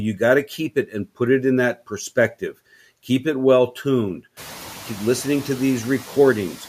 you got to keep it and put it in that perspective. Keep it well tuned. Keep listening to these recordings,